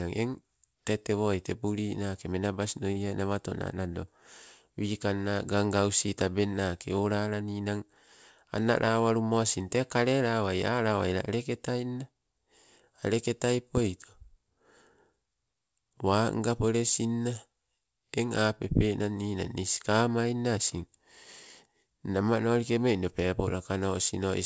Eng tee tewo tebulinake menabsnoie nawatona nado, wikangka gaugausi tabengnake olala ninang analawalumo asing tee kalelawai ala wai aleketai nna. Aleketai poito, wa nga pole sinna, eng apepe nang ninang nii sikamai ninang asing, namanolike meino peepo lakano osino